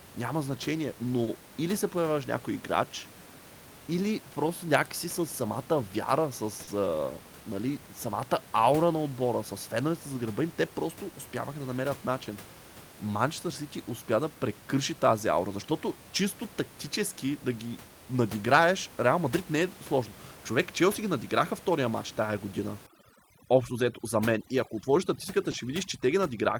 няма значение, но или се появяваш някой играч, или просто някакси с самата вяра, с а, нали, самата аура на отбора, с феновете с гърба им, те просто успяваха да намерят начин. Манчестър Сити успя да прекърши тази аура, защото чисто тактически да ги надиграеш, Реал Мадрид не е сложно. Човек Челси ги надиграха втория матч тая година. Общо взето за мен. И ако отвориш статистиката, ще видиш, че те ги надиграха. Това